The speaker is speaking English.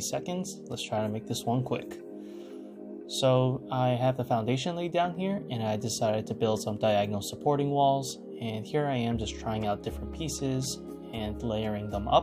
seconds, let's try to make this one quick. So I have the foundation laid down here and I decided to build some diagonal supporting walls and here I am just trying out different pieces and layering them up.